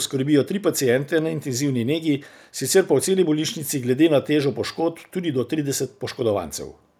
oskrbijo tri paciente na intenzivni negi, sicer pa v celi bolnišnici glede na težo poškodb tudi do trideset poškodovancev.